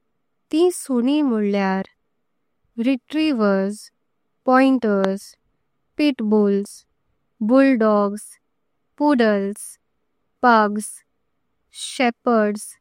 तीं सुन्नीं म्होळ्ळेर retrievers. Pointers, pitbulls bulldogs, poodles, pugs. Shepherds,